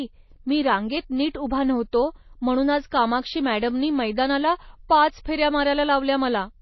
मी रांगेत नीट उभा नव्हतो म्हणून आज कामाक्षी मॅडमनी मैदानाला पाच फेऱ्या मारायला लावल्या मला.